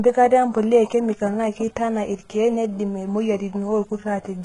empikata empuliya ekemikal naa keitana irkiek neidim imoyiaritin orkurt aatijing'.